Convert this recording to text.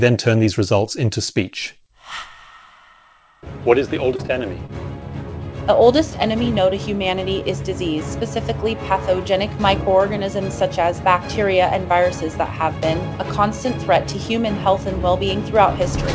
then turn these results into speech. What is the oldest enemy? The oldest enemy known to humanity is disease, specifically pathogenic microorganisms such as bacteria and viruses that have been a constant threat to human health and well being throughout history.